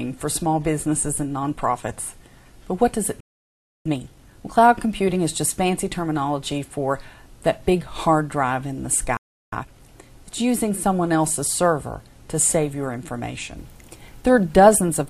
for small businesses and nonprofits. But what does it mean? Well, cloud computing is just fancy terminology for that big hard drive in the sky. It's using someone else's server to save your information. There are dozens of